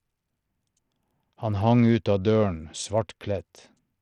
Han hang ut av døren, svartkledt.